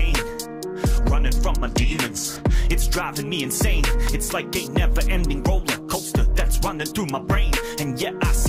Running from my demons It's driving me insane It's like a never-ending roller coaster That's running through my brain And yet I seem